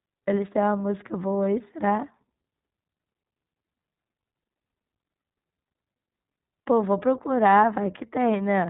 eles têm uma música boa aí? Será? Pô, vou procurar, vai que tem, né?